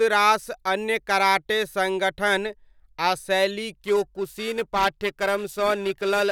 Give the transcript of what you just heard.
रास अन्य कराटे सङ्गठन आ शैली क्योकुशिन पाठ्यक्रमसँ निकलल